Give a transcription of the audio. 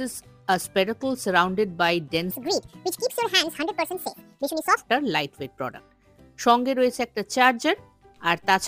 is a spherical surrounded by dense grid which keeps your hands hundred percent safe ভীষণই soft আর light weight product সঙ্গে রয়েছে একটা charger আর